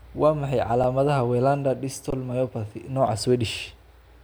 Waa maxay calaamadaha iyo calaamadaha Welander distal myopathy, nooca Swedish?